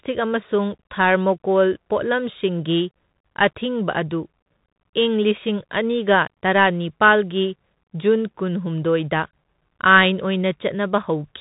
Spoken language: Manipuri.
ꯑꯃꯁꯨꯡ ꯊꯥꯔꯃꯣꯀꯣꯜ ꯄꯣꯠꯂꯝꯁꯤꯡꯒꯤ ꯑꯊꯤꯡꯕ ꯑꯗꯨ ꯏꯪ ꯂꯤꯁꯤꯡ ꯑꯅꯤꯒ ꯇꯔꯥꯅꯤꯄꯥꯜꯒꯤ ꯖꯨꯟ ꯀꯨꯜꯍꯨꯝꯗꯣꯢꯗ ꯑꯥꯏꯟ ꯑꯣꯏꯅ ꯆꯠꯅꯕ ꯍꯧꯈꯤ,